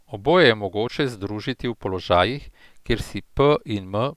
Oboje je mogoče združiti v položajih, kjer si P in M